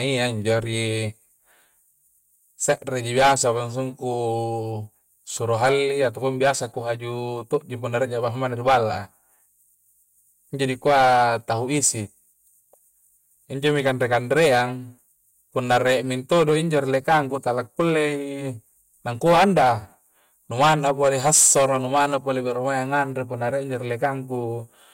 yya injo ri se're ji biasa bahungku suro halli ataupun biasa ku haju to'ji punna rie jama haba'na ri balla a. injo di kua tahu isi, injomi kanre-kanreang punna rie mintodo injo ri dallekang tala kullei anda'a, nuaunu pole hassoro nu manna pale pole gohoroeya na nganre punna rie ji dallekangku